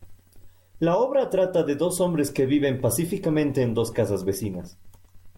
La obra trata de dos hombres que viven pacíficamente en dos casas vecinas.